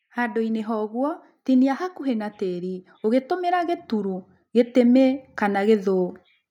handũinĩ ha ũguo tinia hakuhĩ na tĩri ũgitũmĩra gĩturu, gĩtĩmi kana gĩthũũ